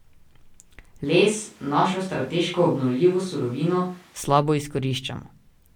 Les, našo strateško obnovljivo surovino, slabo izkoriščamo.